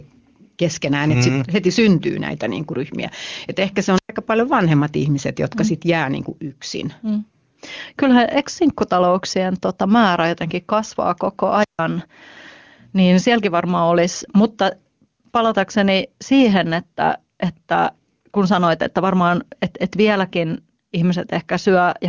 keskenään, että mm. sit heti syntyy näitä niin kuin, ryhmiä. Et ehkä se on aika paljon vanhemmat ihmiset, jotka mm. sitten jää niin kuin, yksin. Mm. Kyllähän eikö tota, määrä jotenkin kasvaa koko ajan? niin sielläkin varmaan olisi. Mutta palatakseni siihen, että, että kun sanoit, että varmaan että, että vieläkin ihmiset ehkä syö ja